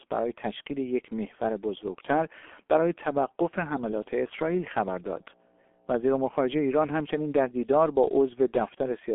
برای تشکیل یک محور بزرگتر برای توقف حملات اسرائیل خبر داد وزیر امور خارجه ایران همچنین در دیدار با عضو دفتر